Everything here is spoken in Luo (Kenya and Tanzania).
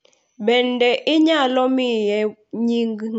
Bende inyalo miye nying